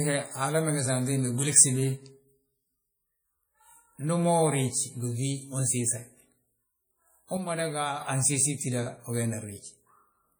he, Haala megesin antimbi gwili gsibi. Ndi mo uriij blúŧi unsiisayi, umada ga a ginsiisi gtida, ugeenan riij.